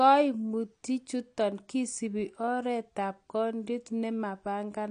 koimutichuton, kisibi oretab kondiet nemapanganat.